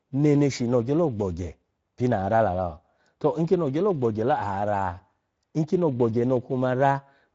neneshi no ogyolo gbogye pini ara la lo to nkini ogbogye lo ara? Nkino ogbogye no kuma,